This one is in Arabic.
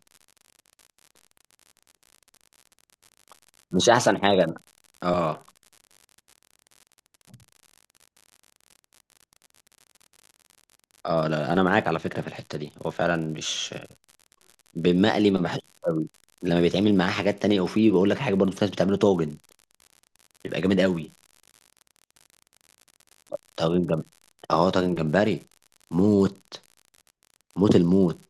مش احسن حاجه اه اه لا انا معاك على فكره في الحته دي هو فعلا مش بالمقلي ما بحبش قوي لما بيتعمل معاه حاجات تانية وفي بقول لك حاجة برضو في ناس بتعمله طاجن بيبقى جامد قوي طاجن جمبري اه طاجن جمبري موت موت الموت